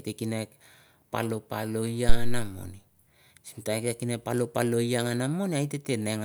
palo palo wanori mon palopalo vanomon ite engivai